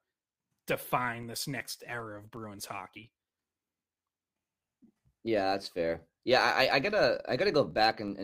define this next era of Bruins hockey. Yeah, that's fair. Yeah, I, I gotta I gotta go back and, and